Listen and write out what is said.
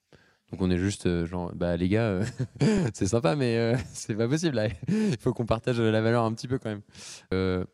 Donc on est juste euh, genre, bah les gars, euh, c'est sympa, mais euh, c'est pas possible. Là. Il faut qu'on partage la valeur un petit peu quand même.